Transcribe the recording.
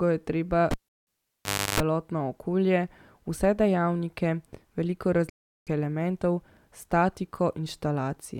je treba celotno okolje, vse dejavnike, veliko elementov, statiko, inštalacije...